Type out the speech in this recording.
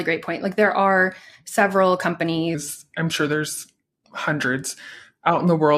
great point. Like there are several companies, I'm sure there's hundreds out in the world